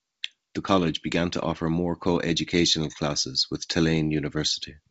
The college began to offer more coeducational classes with Tulane University.